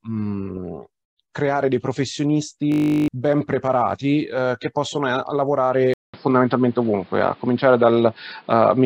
mh, mm, creare dei professionisti ben preparati eh, che possono eh, lavorare eh, fondamentalmente ovunque, a cominciare dal eh,